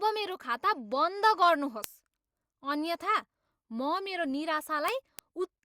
मेरो खाता बन्द गर्नुहोस्, अन्यथा म मेरो निराशालाई